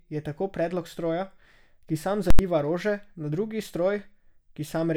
je tako predlog stroja, ki sam zaliva rože, na drugi stroj, ki sam